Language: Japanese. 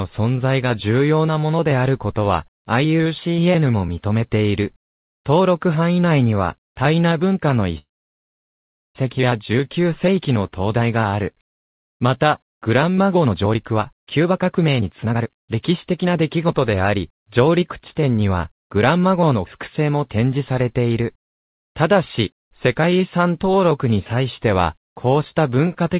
の存在が重要なものであることは IUCN も認めている。登録範囲内にはタイナ文化の遺跡や19世紀の灯台がある。また、グランマ号の上陸はキューバ革命につながる歴史的な出来事であり、上陸地点には、グランマ号の複製も展示されている。ただし、世界遺産登録に際しては、こうした文化的